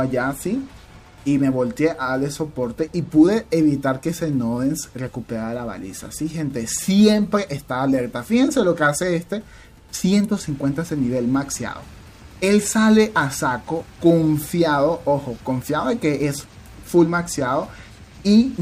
allá, ¿sí? y me volteé a darle soporte y pude evitar que se Nodens recuperara la baliza. Sí, gente, siempre está alerta. Fíjense lo que hace este. 150 es el nivel maxiado Él sale a saco confiado, ojo, confiado de que es full maxiado y